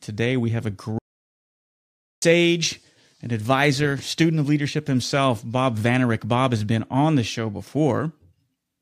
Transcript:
today we have a great sage, an advisor, student of leadership himself, Bob Vanourek. Bob has been on the show before.